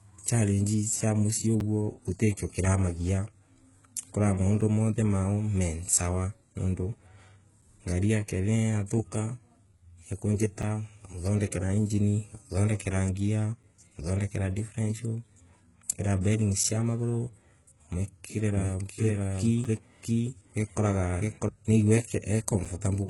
challenge ya musi gutikia kina mathumbura, ugakora maundu monthe mai sawa ugakora ngari ya mundu ni ya thuka ukamuthodekera injini kana gear kana indo different different ana nginya bearing cia magura ukamwikirira breki ugakora araigua ai comfortable